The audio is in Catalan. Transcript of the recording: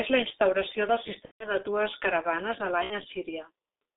la instauració del sistema de dues caravanes a l'any a Síria.